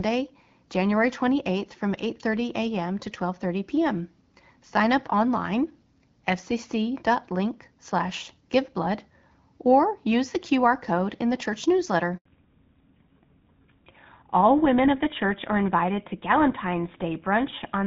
Sunday, January 28th from 8:30 a.m. to 12:30 p.m. Sign up online fcc.link/giveblood or use the QR code in the church newsletter all women of the church are invited to Galentine's Day brunch on